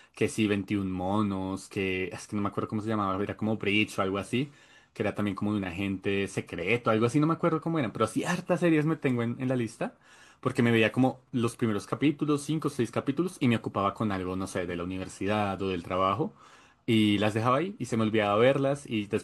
que sí, 21 monos, que es que no me acuerdo cómo se llamaba, era como Breach o algo así, que era también como de un agente secreto, algo así, no me acuerdo cómo eran, pero sí, hartas series me tengo en, en la lista, porque me veía como los primeros capítulos, cinco o seis capítulos, y me ocupaba con algo, no sé, de la universidad o del trabajo, y las dejaba ahí y se me olvidaba verlas, y después